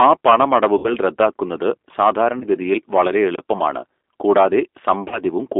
ആ പണമടവുകൾ റദ്ദാക്കുന്നത് സാധാരണഗതിയിൽ വളരെ എളുപ്പമാണ്, കൂടാതെ സമ്പാദ്യവും